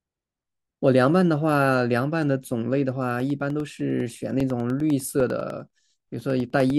我凉拌的话，凉拌的种类的话，一般都是选那种绿色的，比如说带叶